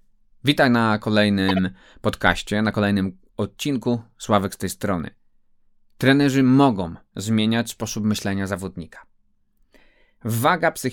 Witaj na kolejnym podcaście, na kolejnym odcinku Sławek z tej strony. Trenerzy mogą zmieniać sposób myślenia zawodnika. Waga